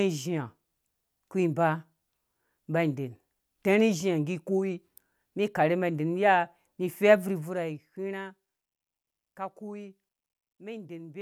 izĩha kũ ba bai den ni iya ni ffe abvurbvurha whĩrhĩ ka kai mɛn den